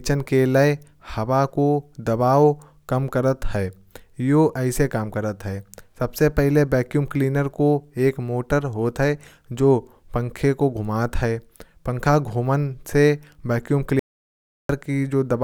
के लिए हवा का दबाव कम करता है। और इस प्रक्रिया के ज़रिए काम करता है। इसका काम करने का तरीका समझना आसान है। सबसे पहले वैक्यूम क्लीनर के अंदर एक मोटर होती है। जो एक फैन को घुमाती है जब फैन घूमता है। तो वैक्यूम क्लीनर का हवा का